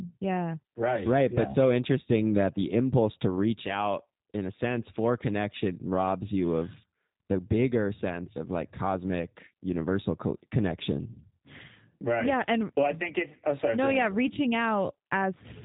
Yeah. Right. Right. Yeah. But so interesting that the impulse to reach out, in a sense, for connection robs you of the bigger sense of like cosmic universal co- connection. Right. Yeah. And well, I think it, oh, sorry. No, yeah. Reaching out as